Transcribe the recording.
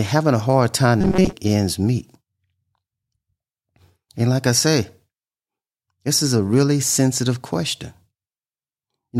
having a hard time to make ends meet. And like I say, this is a really sensitive question. You